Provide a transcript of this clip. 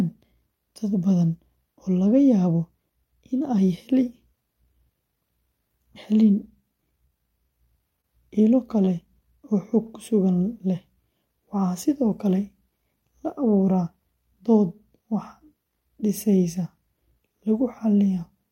dad badan oo laga yaabo in aanay helin ilo kale oo xog sugan leh. Waxaa sidoo kale la abuuraa dood wax dhisaysa, lagu xalliyo